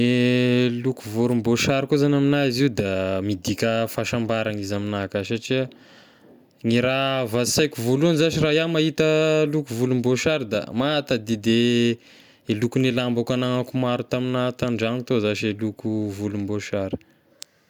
Gne loko volom-boasary koa zagny amigna izy io da midika fahasambarany izy amigna ka satria ny raha avy an-saiko voalohany zashy raha iahy mahita loko volom-boasary da mahatadidy e lokony lambako agnanako maro tamin'ahy ta an-dragno atao zashy e loko volom-boasary.